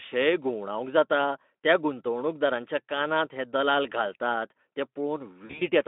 कशेय घुवंडावंक जाता त्या गुंतवणूकदारांच्या कानांत हे दलाल घालतात तें पळोवन वीट येता